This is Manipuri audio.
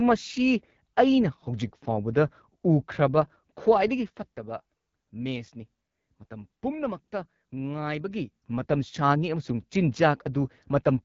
ꯃꯁꯤ ꯑꯩꯅ ꯍꯧꯖꯤꯛ ꯐꯥꯎꯕꯗ ꯎꯈ꯭ꯔꯕ ꯈ꯭ꯋꯥꯏꯗꯒꯤ ꯐꯠꯇꯕ ꯃꯦꯁꯅꯤ꯫ ꯃꯇꯝ ꯄꯨꯝꯅꯃꯛꯇ ꯉꯥꯏꯕꯒꯤ ꯃꯇꯝ ꯁꯥꯡꯉꯤ ꯑꯃꯁꯨꯡ ꯆꯤꯟꯖꯥꯛ ꯑꯗꯨ ꯃꯇꯝ